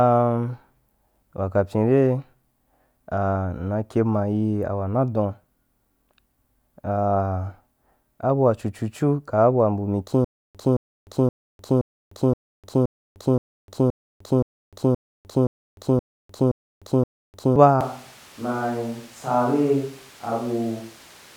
wakapyin re mna kyema yi wamadon a abua chu chu chu ka’a bua mbu mikyin, baa na tsa be abu